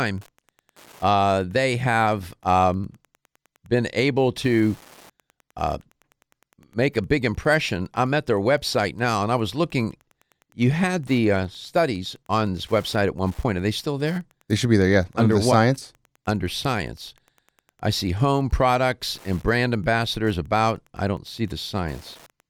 uh, they have um, been able to uh, make a big impression. I'm at their website now, and I was looking. You had the uh, studies on this website at one point. Are they still there? They should be there, yeah. Under, Under science? Under science. I see home products and brand ambassadors about. I don't see the science